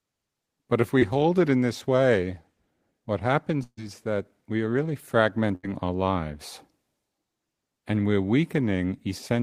But if we hold it in this way, what happens is that we are really fragmenting our lives and we're weakening essential